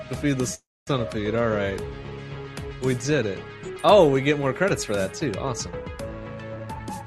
defeated the centipede. All right. We did it. Oh, we get more credits for that too. Awesome.